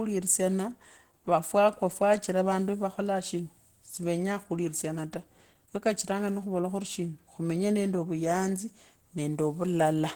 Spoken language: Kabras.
vaawuvirisyana vaa fwa kwa faachira vandu vakhola shina sivenyaa khuosyana ta kho niko kachirange nikhuvola khuri khumenye nende ovuyanzi nende vulala.